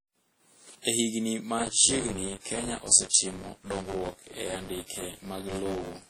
E higni ma chiegni Kenya osetimo dongruok e andike mag lowo